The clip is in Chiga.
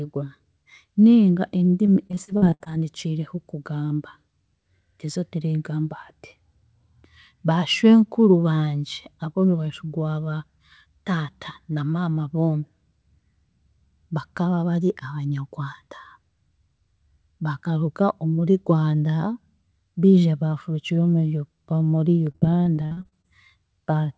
ninga endimi ezi baatandikiireho kugamba tizo turikugamba hati. Ba shwenkuru bangye ab'orubaju gwa ba taata na maama boona baka bari Abanyagwanda, bakaruga omuri Gwanda biija baafurukira omuri U omuri Uganda,